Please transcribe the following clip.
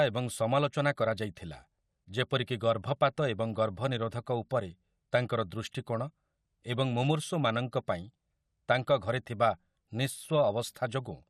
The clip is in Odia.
ଏବଂ ସମାଲୋଚନା କରାଯାଇଥିଲା, ଯେପରିକି ଗର୍ଭପାତ ଏବଂ ଗର୍ଭନିରୋଧକ ଉପରେ ତାଙ୍କର ଦୃଷ୍ଟିକୋଣ, ଏବଂ ମୁମୂର୍ଷୁମାନଙ୍କ ପାଇଁ ତାଙ୍କ ଘରେ ଥିବା ନିଃସ୍ୱ ଅବସ୍ଥା ଯୋଗୁଁ